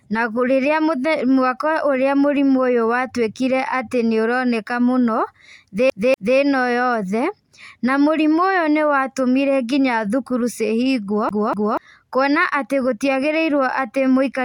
na rĩrĩa mũthenya mwaka ũrĩa mũrimũ ũyũ watuĩkire atĩ nĩ ũroneka mũno, thĩ ĩno yothe, na mũrimũ ũyũ nĩ watũmire nginya thukuru cihingwo, kuona atĩ gũtiagĩrĩirwo atĩ mũikarĩte